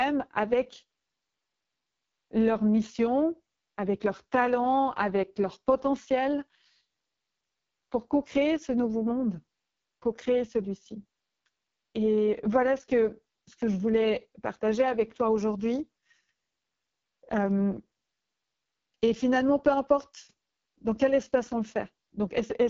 avec leur mission, avec leur talent, avec leur potentiel, pour co-créer ce nouveau monde, co-créer celui-ci. Et voilà ce que, ce que je voulais partager avec toi aujourd'hui. Euh, et finalement, peu importe dans quel espace on le fait, donc,